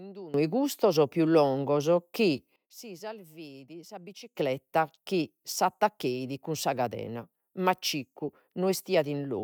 in unu 'e cussos pius longos chi si salveit sa bicicletta chi s'attaccheit cun sa cadena, ma Cicu no in